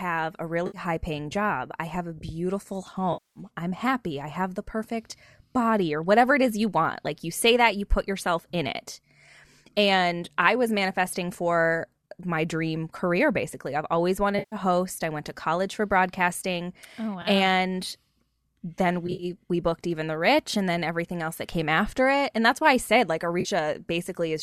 have a really high paying job. I have a beautiful home. I'm happy. I have the perfect body or whatever it is you want. Like, you say that, you put yourself in it. And I was manifesting for my dream career basically. I've always wanted host. I went to college for broadcasting. Oh, wow. And then we we booked even the rich and then everything else that came after it and that's why i said like Aricia basically is